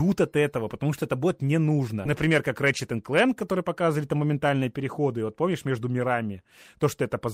от этого, потому что это будет не нужно. Например, как Ratchet Clank, которые показывали там моментальные переходы, вот помнишь, между мирами, то, что это